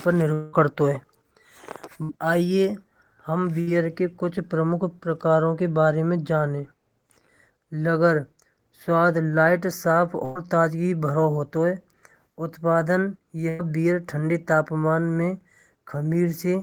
पर निर्भर करतौ हैं। आईये हम बीयर के कुछ प्रमुख प्रकारों के बारे में जानें। लागर स्वाद लाइट साफ और ताजगी भरा होतौ हैं। उत्पादन यह बीयर ठंडे तापमान में खमीर से